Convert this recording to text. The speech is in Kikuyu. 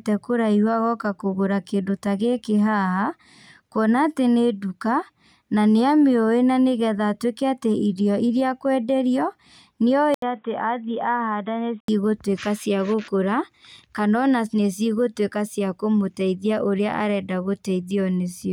kũraihu agoka kũgũra kĩndũ ta gĩkĩ haha, kuona atĩ nĩ nduka, na nĩamĩũĩ na nĩgetha atuĩke atĩ irio irĩa akwenderio, nĩ oĩ atĩ athiĩ ahanda nĩcigũtuĩka cia gũkũra, kana ona nĩcigũtuĩka cia kũmũteithia ũrĩa arenda gũteithio nĩcio.